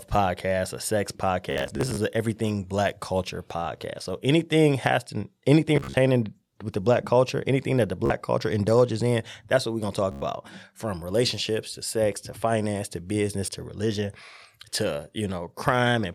podcast, a sex podcast. This is everything black culture podcast. So anything has to anything pertaining with the black culture, anything that the black culture indulges in, that's what we're gonna talk about. From relationships to sex to finance to business to religion to, you know, crime and